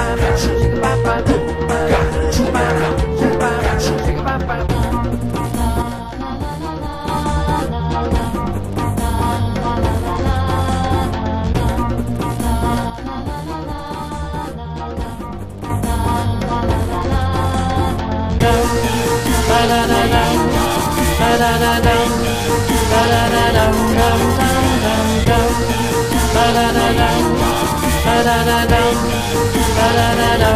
da